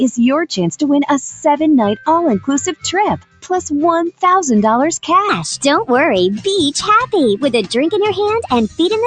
is your chance to win a seven night all inclusive trip plus $1,000 cash. Don't worry, beach happy with a drink in your hand and feet in the